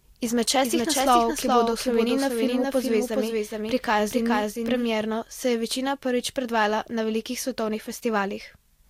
Izmed šestih naslovov, ki bodo v Sloveniji na Filmu pod zvezdami prikazani premierno, se je večina prvič predvajala na velikih svetovnih festivalih.